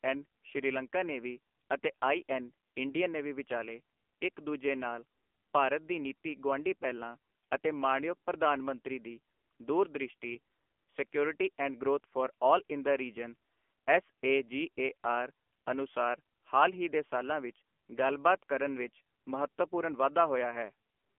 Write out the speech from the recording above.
N Sri Lanka navy ਅਤੇ I N Indian navy ਵਿਚਾਲੇ ਇੱਕ ਦੂਜੇ ਨਾਲ ਭਾਰਤ ਦੀ ਨੀਤੀ ਗੁਆਢੀ ਪਹਿਲਾਂ ਅਤੇ ਮਾਣਯੋਗ ਪ੍ਰਧਾਨ ਮੰਤਰੀ ਦੀ ਦੂਰ ਦ੍ਰਿਸ਼ਟੀ security and growth for all in the reason S A ਜੀ ਏ ਆਰ ਅਨੁਸਾਰ ਹਾਲ ਹੀ ਦੇ ਸਾਲਾਂ ਵਿੱਚ ਗੱਲਬਾਤ ਕਰਨ ਵਿੱਚ ਮਹੱਤਵਪੂਰਨ ਵਾਧਾ ਹੋਇਆ ਹੈ।